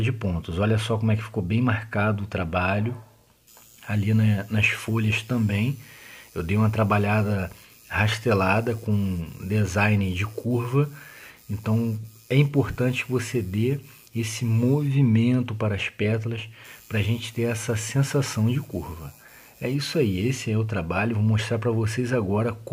de pontos. Olha só como é que ficou bem marcado o trabalho. Ali na, nas folhas também, eu dei uma trabalhada rastelada com design de curva. Então é importante que você dê esse movimento para as pétalas para a gente ter essa sensação de curva. É isso aí, esse é o trabalho. Vou mostrar para vocês agora